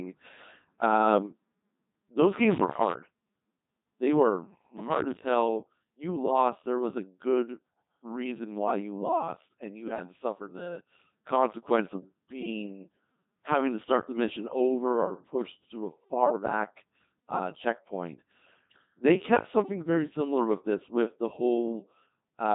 Um, those games were hard. They were hmm. hard as hell. You lost. There was a good reason why you lost, and you had to suffer the consequence of being having to start the mission over or pushed through a far back uh, checkpoint. They kept something very similar with this, with the whole.